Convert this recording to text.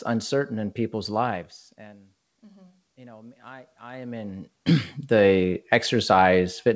uncertain in people's lives and mm-hmm. you know i i am in the exercise